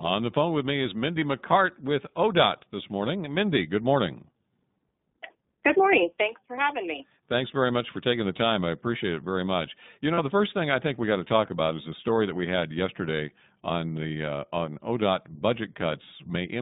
On the phone with me is Mindy McCart with ODOT this morning. Mindy, good morning. Good morning. Thanks for having me. Thanks very much for taking the time. I appreciate it very much. You know, the first thing I think we got to talk about is the story that we had yesterday on the uh, on ODOT budget cuts may